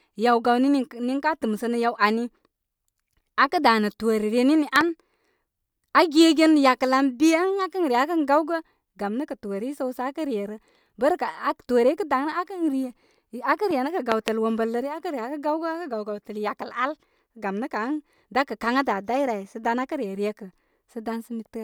yaw gawni niŋkə-niŋkə aa tɨmsənə yaw ani akə' daa nə' toore renini an, aa gegen yakəl an bēē ən aa kən re aa kən gawgə. Gam nə kə toore i səw sə aa kə' re rə. Bərəkə' aa kə' too re i kə daŋ nə aa kə re. Aa kə' re nə' kə gawtəl wom bələ rə aa re aa kə' gawgəwtəl yakəl al. Gam nə kə' an daka kaŋ aa daa dairə ai sə dan aa kə re re kə' sə dan sə mi təə